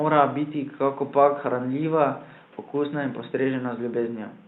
mora biti kakopak hranljiva, okusna in postrežena z ljubeznijo.